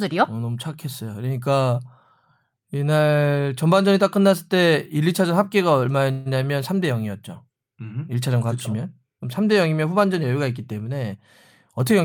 어, 너무 착했어요. 그러니까 이날 전반전이 딱 끝났을 때 1, 2차전 합계가 얼마였냐면 3대 0이었죠. 음, 1차전 갖치면 그럼 3대 0이면 후반전 여유가 있기 때문에 어떻게